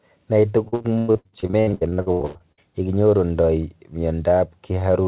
Nai tuguuk muut chemengen agobo yenginyorundo miondab Kiharusi.